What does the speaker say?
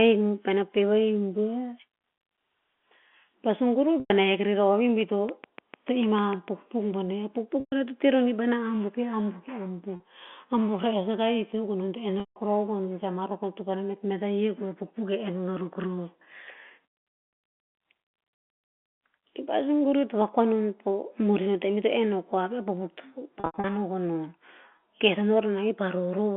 vahik, paena peh vahik buer, pah sun kuruh paena hek rer oveh bih to imm a pukpuk boneh. Pukpuk boneh to teh roh non. Ki paena ambuh, ki ambuh, ki ambuh, ki ambuh, ambuh res akah, he to akuk o non to enn rokrok akuk o non. Ama rokrok to metmet ahik roh a pukpuk enn- enn non e rokrok. Ki pah sun kuruh kipah vakoan non po murin otem ito enn o e kua veh, pukpuk to vakoan akuk o non. Keh to rer nah pah rov- rov